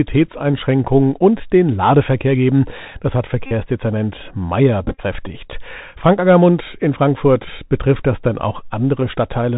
Mobilitätseinschränkungen und den Ladeverkehr geben. Das hat Verkehrsdezernent Meyer bekräftigt. Frank Agermund in Frankfurt, betrifft das denn auch andere Stadtteile?